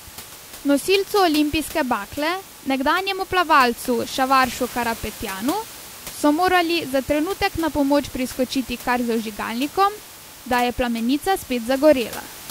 Nosilcu olimpijske bakle, nekdanjemu plavalcu Šavaršu Karapetjanu so morali za trenutek na pomoč priskočiti kar z vžigalnikom, da je plamenica spet zagorela.